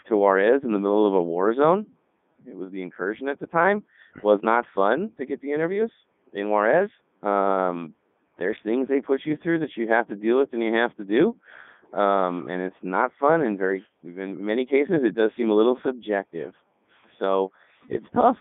to Juarez in the middle of a war zone, it was the incursion at the time, was not fun to get the interviews in Juarez. Um, there's things they put you through that you have to deal with and you have to do. Um, and it's not fun. And very, in many cases, it does seem a little subjective. So it's tough.